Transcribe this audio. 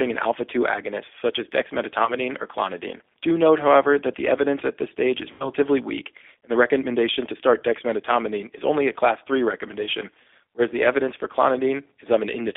an alpha 2 agonist such as dexmedetomidine or clonidine. Do note, however, that the evidence at this stage is relatively weak, and the recommendation to start dexmedetomidine is only a class 3 recommendation, whereas the evidence for clonidine is of an